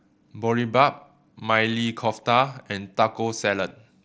Boribap Maili Kofta and Taco Salad